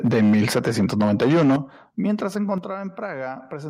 de 1791, mientras se encontraba en Praga